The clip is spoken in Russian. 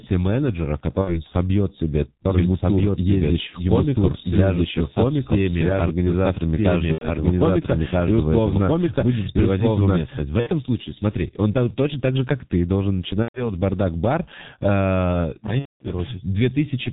себе менеджера, который собьет себе ему тур ездящих комиков, свяжется со всеми организаторами каждого этого комика и условно будет привозить его место. в этом случае, смотри, он так, точно так же, как ты, должен начинать бардак-бар э, Они 2015